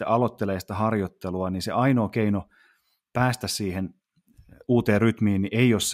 aloittelee sitä harjoittelua, niin se ainoa keino päästä siihen uuteen rytmiin niin ei ole se,